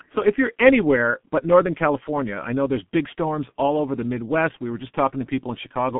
So, if you're anywhere but Northern California, I know there's big storms all over the Midwest. We were just talking to people in Chicago